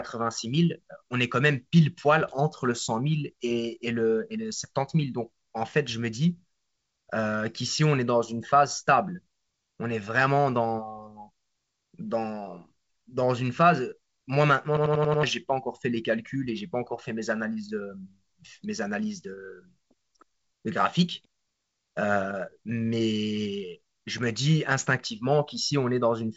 86 000. On est quand même pile poil entre le 100 000 et, et le, et le 70 000. Donc, en fait, je me dis euh, qu'ici, on est dans une phase stable. On est vraiment dans, dans, dans une phase. Moi, maintenant, j'ai pas encore fait les calculs et j'ai pas encore fait mes analyses de, mes analyses de, de graphiques. Euh, mais je me dis instinctivement qu'ici, on est dans une